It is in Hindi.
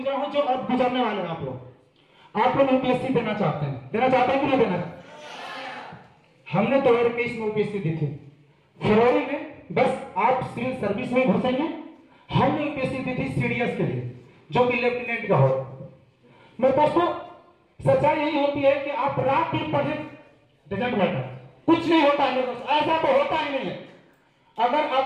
गुजरा हूं जो अब गुजरने वाले हैं आप लोग आप लोग यूपीएससी देना चाहते हैं देना चाहते हैं कि नहीं देना हमने दो हजार इक्कीस में यूपीएससी दी थी फरवरी में बस आप सिविल सर्विस में घुसेंगे हमने यूपीएससी दी थी सीडीएस के लिए जो कि लेफ्टिनेंट का हो मैं दोस्तों सच्चाई यही होती है कि आप रात दिन पढ़े डिजेंट कुछ नहीं होता है ऐसा तो होता ही नहीं है अगर आप